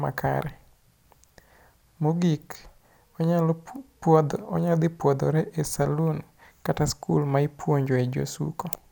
makare. Mogik, onya dhi puodhore e salun kata skul ma ipuonjoe josuko.